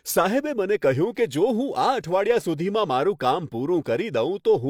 સાહેબે મને કહ્યું કે જો હું આ અઠવાડિયા સુધીમાં મારું કામ પૂરું કરી દઉં, તો